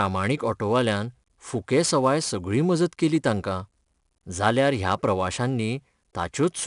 प्रामाणीक ऑटोवाल्यान फुकेसवाय सगळी मजत केली तांकां, जाल्यार ह्या प्रवाशांनी ताच्योच